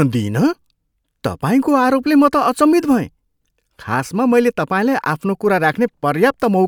दिइनँ तपाईँको आरोपले म त अचम्भित भएँ। खासमा मैले तपाईँलाई आफ्नो कुरा राख्ने पर्याप्त मौका